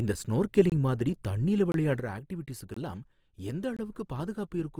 இந்த ஸ்நோர்கெலிங் மாதிரி தண்ணில விளையாடுற ஆக்ட்டிவிட்டீஸுக்குலாம் எந்த அளவுக்கு பாதுகாப்பு இருக்கும்?